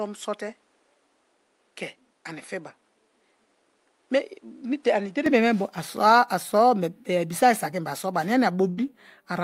so te be ani fiba ani dede bio me bo aso-a bebee, a ibisaki sakim be-e asoba ania-nia bobiri a